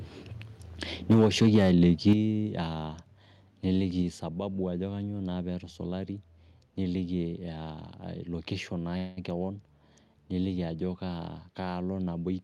niwoshoki aliki aa, niliki sababu ajo kanyoo naa peetusulaari, niliki location naa keon, niliki ajo kaalo nabo